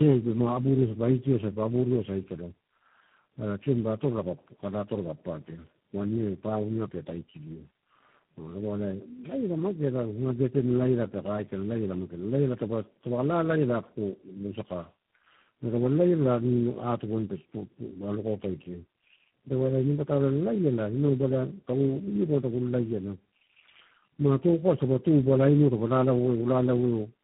eh di palama aburio sa, dipa aitio aburio asa aikala. Ela tioni ba atorola pa kada, atoria wain pa papagia. Wain ine pau, niau pe tatidia dapaua lalaiala na mageala. Ma ida tioni lalaiala poke lalaiala peke aikala. Lalaiala mageala opu toupaka lalaiala inau ba, tagu io magu lalaiala tua kakasu toupa tu, aineuai taupe lala eu lalaeu